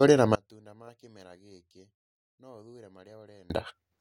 Tũrĩ na matunda ma kĩmera gĩkĩ, no ũthuure marĩa ũrenda.